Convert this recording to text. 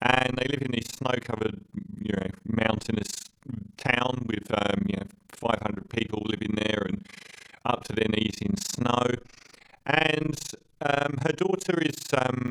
and they live in this snow-covered, you know, mountainous town with um, you know 500 people living there and up to their knees in snow. And um, her daughter is um,